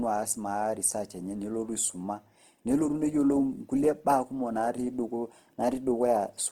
aas maa research enye nelotu aisuma nelotu neyiolou nkulie baa kumok naatii dukuya